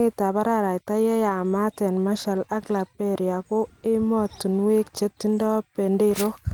kwenetab araarayta yeyamat en Marshal ak Liberia ko emotunwek chetindo benderook .